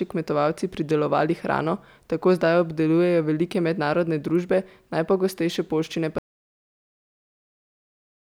kmetovalci pridelovali hrano, tako zdaj obdelujejo velike mednarodne družbe, najpogostejše poljščine